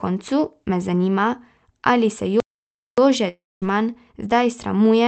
koncu me zanima, ali se Jože Dežman zdaj sramuje